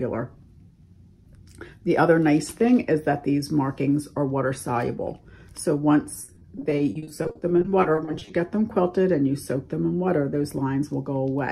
The other nice thing is that these markings are water soluble. So once they you soak them in water. Once you get them quilted and you soak them in water, those lines will go away.